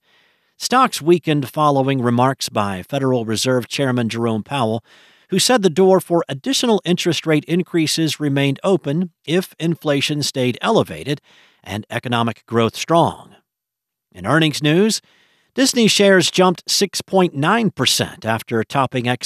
Stocks weakened following remarks by Federal Reserve Chairman Jerome Powell, who said the door for additional interest rate increases remained open if inflation stayed elevated and economic growth strong. In earnings news, Disney shares jumped 6.9% after topping